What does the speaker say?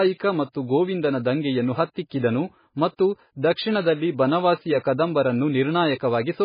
ಮತ್ತು ಗೋವಿಂದನ ದಂಗೆಯನ್ನು ಹತ್ತಿಕ್ಕಿದನು ಮತ್ತು ದಕ್ಷಿಣದಲ್ಲಿ ಬನವಾಸಿಯ ಕದಂಬರನ್ನು ನಿರ್ಣಾಯಕವಾಗಿ